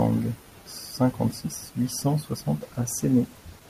cinquante-six, huit cent soixante à Séné